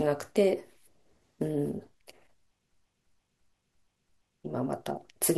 なくて、うん、今また次